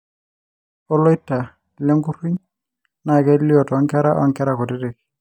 belekenyat oloita le nkuriny naa kelio too nkera oo nkera kutitik